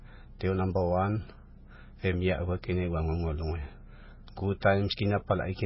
deo femia, aufakina eu aguagu alogai. kina apalai,